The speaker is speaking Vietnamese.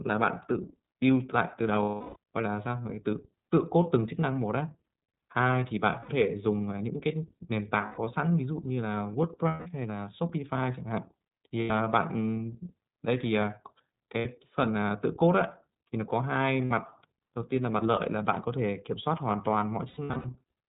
là bạn tự build lại từ đầu hoặc là sao phải tự tự code từng chức năng một á hai thì bạn thể dùng à, những cái nền tảng có sẵn ví dụ như là WordPress hay là Shopify chẳng hạn thì à, bạn đây thì à, cái phần à, tự code á thì nó có hai mặt đầu tiên là mặt lợi là bạn có thể kiểm soát hoàn toàn mọi chức năng